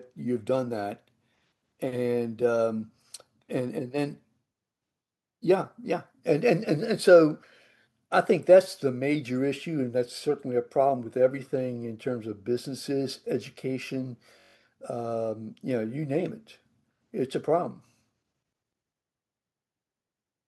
you've done that. And um, and and then yeah, yeah. And, and and and so I think that's the major issue, and that's certainly a problem with everything in terms of businesses, education, um, you know, you name it. It's a problem.